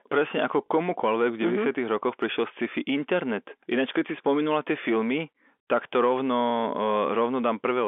presne ako komukoľvek v 90. Mm-hmm. rokoch prišiel sci-fi internet. Ináč, keď si spomínula tie filmy, tak to rovno, e, rovno dám prvé